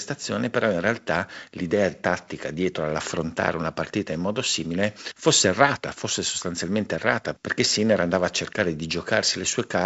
prestazione, però in realtà l'idea tattica dietro all'affrontare una partita in modo simile fosse errata, fosse sostanzialmente errata serrata, perché Sinner andava a cercare di giocarsi le sue carte